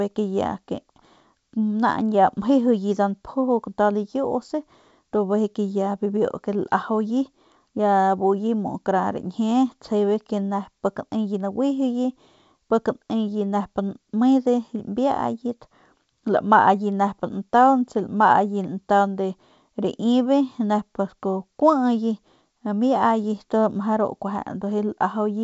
bijiy ke ya naañ ya mjejuye nda npju kantau layuuse y tu ya bibiu ya lajauye ya abuye kara riñjien tsjebe pik neye naguijuye pik nede nep nmede mbiayit lamaye nep ntauntse lamaye ntande raibe nep skua kuye amiye meje kueje ru lajuye